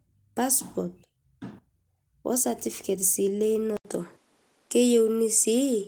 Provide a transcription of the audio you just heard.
passport oo certificate sii leunotoo keyeuni sii